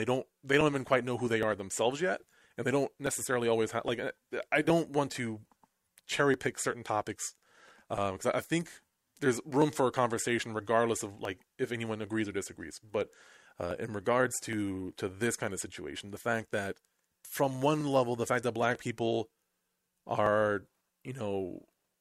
they don't they don't even quite know who they are themselves yet and they don't necessarily always have like i don't want to cherry pick certain topics because uh, um, i think there's room for a conversation regardless of like if anyone agrees or disagrees but uh, in regards to to this kind of situation the fact that from one level the fact that black people are you know